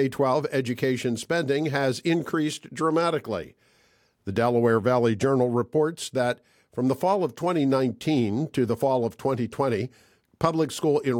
12 education spending has increased dramatically. The Delaware Valley Journal reports that from the fall of 2019 to the fall of 2020, public school